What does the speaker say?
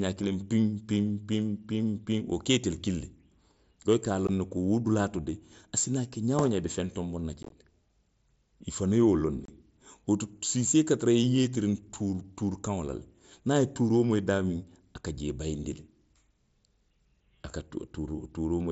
kiliŋ piŋ, piŋ, piŋ. piŋ, wo ka itelu kili le. Nko i ka a loŋ ne wo dulaa to de, i si naa ke ňaa woo ňaa i be feŋ tonboŋ na jee le. I fanaŋ ye wo loŋ ne. Wo to, siisee ka tara yeetiriŋ tuuri, tuuri kaŋo la le. Niŋ a ye tuuroo moyi daamiŋ, a ka jee bayindi le. A ka tuuri, tuuroo moyi